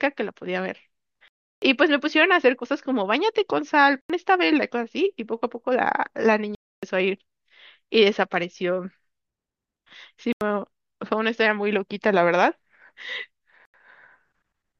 que la podía ver. Y pues me pusieron a hacer cosas como bañate con sal, pon esta vela y cosas así. Y poco a poco la, la niña empezó a ir y desapareció. Sí, fue, fue una historia muy loquita, la verdad.